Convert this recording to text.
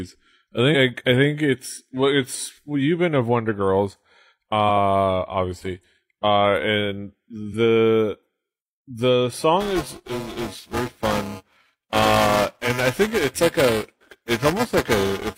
'80s. I think like, I, I think it's well, it's well, Yubin of Wonder Girls, uh, obviously, uh, and the the song is is is very fun, uh, and I think it's like a it's almost like a it